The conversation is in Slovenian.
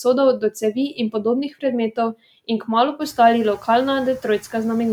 sodov do cevi in podobnih predmetov in kmalu postali lokalna detroitska